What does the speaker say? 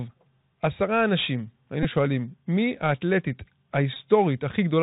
עשרה אנשים, היינו שואלים, מי האתלטית ההיסטורית הכי גדולה